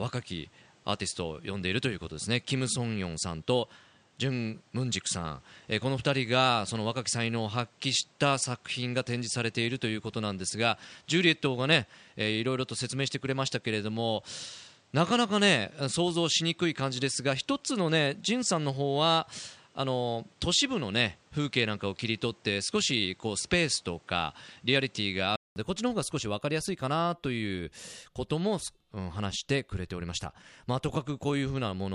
若きアーティストを呼んでいるということですねキム・ソンヨンさんとジュン・ムンジクさん、えー、この2人がその若き才能を発揮した作品が展示されているということなんですがジュリエットがね、えー、いろいろと説明してくれましたけれどもなかなかね想像しにくい感じですが一つのねジンさんの方はあの都市部のね風景なんかを切り取って少しこうスペースとかリアリティがあるのでこっちの方が少し分かりやすいかなということも、うん、話してくれておりました、まあ、とかくこういうふうなも